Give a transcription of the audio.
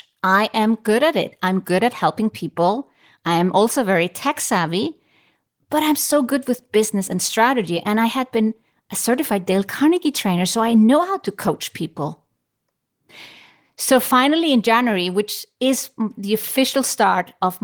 I am good at it. I'm good at helping people. I am also very tech savvy, but I'm so good with business and strategy. And I had been a certified Dale Carnegie trainer, so I know how to coach people. So finally, in January, which is the official start of